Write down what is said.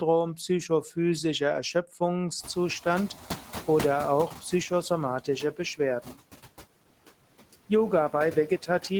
psychophysischer Erschöpfungszustand oder auch psychosomatische Beschwerden. Yoga bei vegetativer